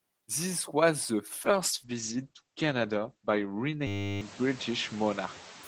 This was the first visit to Canada by a reigning British monarch.